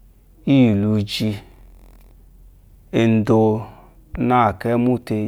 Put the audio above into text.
íyì luzhi endo nâ kɔ ɛ́mwú te